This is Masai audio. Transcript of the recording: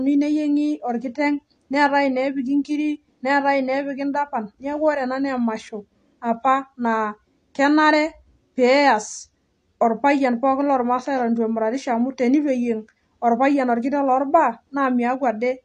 neyiengi orkiteng, neetae ineepiki inkirik, neetae ineepiki indapan, neeku wore ena naa emasho apa naa kenare pee eas orpayian pookin lormasae eton itu emuratisho amu tenitu eyieng orpayian orkiteng lorbaa, naa meaku ade